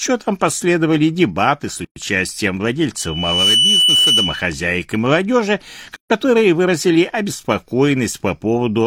отчетом последовали дебаты с участием владельцев малого бизнеса, домохозяек и молодежи, которые выразили обеспокоенность по поводу